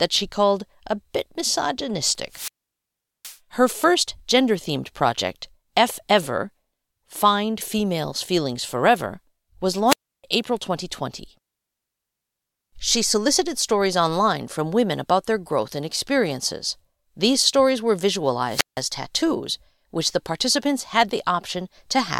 that she called a bit misogynistic. Her first gender themed project, F Ever Find Females' Feelings Forever, was launched April 2020. She solicited stories online from women about their growth and experiences. These stories were visualized as tattoos, which the participants had the option to have